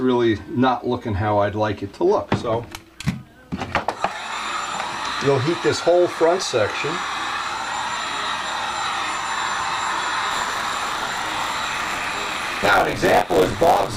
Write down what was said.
really not looking how I'd like it to look. So you'll heat this whole front section. Now an example is Bob's